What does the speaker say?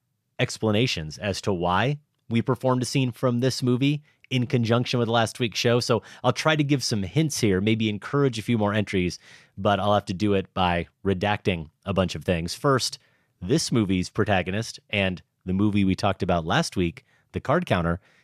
explanations as to why we performed a scene from this movie in conjunction with last week's show. So I'll try to give some hints here, maybe encourage a few more entries, but I'll have to do it by redacting a bunch of things. First, this movie's protagonist and the movie we talked about last week, The Card Counter,